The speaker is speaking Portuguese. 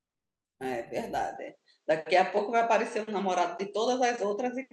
É verdade. é. Daqui a pouco vai aparecer o namorado de todas as outras e